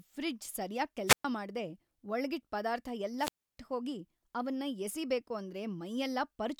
fridge ಸರ್ಯಾಗ್‌ ಕೆಲ್ಸ ಮಾಡ್ದೇ ಒಳಗಿಟ್ಟ್‌ ಪದಾರ್ಥ ಎಲ್ಲ ಕೆಟ್ಟ್‌ಹೋಗಿ ಅವನ್ನ ಎಸೀಬೇಕು ಅಂದ್ರೆ ಮೈಯೆಲ್ಲ